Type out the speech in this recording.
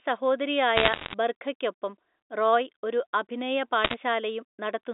സഹോദരിയായ ബർഖയ്‌ക്കൊപ്പം റോയ് ഒരുഅഭിനയ പാഠശാലയും നടത്തുന്നുണ്ട്